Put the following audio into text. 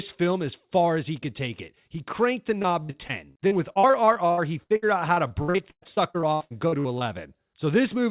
film as far as he could take it. He cranked the knob to 10. Then with RRR, he figured out how to break that sucker off and go to 11. So this movie